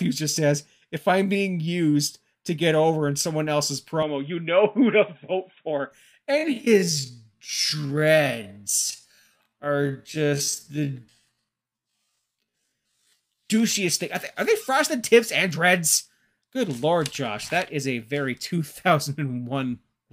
just says if I'm being used to get over in someone else's promo, you know who to vote for. And his dreads are just the douchiest thing. Are they, are they frosted tips and dreads? Good lord, Josh, that is a very 2001